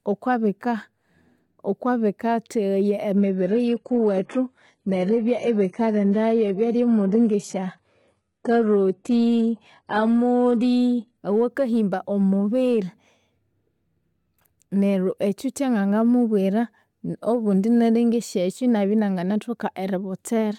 okwabikatheghaya emibiri yikuwethu neribya ebikalindayu. Ebyalya omuli ngesya carot, amoli, awakahimba omubiri. Neryo ekyu kyangangamubwira, obundi inalengesya ekyu inabya inanginathoka eribotsera.